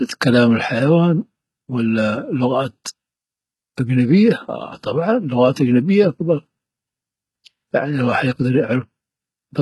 كلام الحيوان والا اللغات الأجنبية؟ طبعا اللغات الأجنبية أفضل. يعني الواحد يعرق